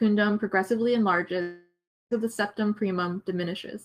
secundum progressively enlarges of the septum primum diminishes.